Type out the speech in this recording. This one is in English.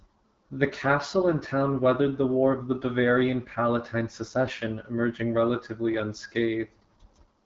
The castle and town weathered the War of the Bavarian-Palatine Succession, emerging relatively unscathed.